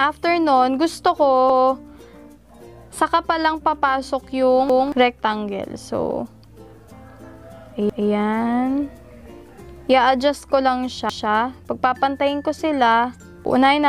after nun, gusto ko saka pa lang papasok yung rectangle. So, ayan i-adjust ko lang siya. Pagpapantayin ko sila, unahin